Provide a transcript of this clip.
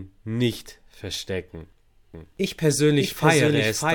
nicht verstecken. Ich persönlich feiere es, dass